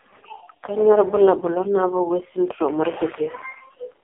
Kainyio irbulabul onaapuku esindirom orkiti.